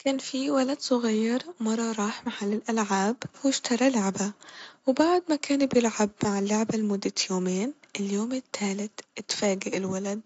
كان في ولد صغير مرة راح محل الالعاب واشترى لعبة وبعد ما كان بيلعب مع اللعبة لمدة يومين ، اليوم التالت اتفاجئ الولد